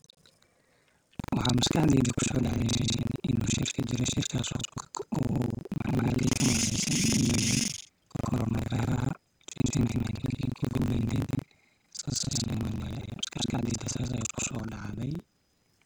Waxa maskaxdeyda kusodacde inu shir kajire, shirkaso lagahadlayo corona viruska lawada kuun sagal iyo tawan sidas ayayn umaleya maskaxdeyda sidas aya kusodacde.